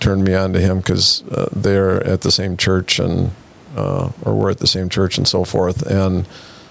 turned me on to him because uh, they're at the same church and uh, or we're at the same church and so forth. And